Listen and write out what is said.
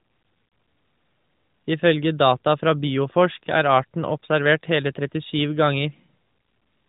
Ifølge data fra Bioforsk, er arten observert hele 37 ganger.